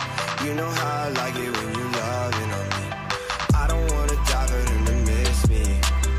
You know how I like it when you loving on me.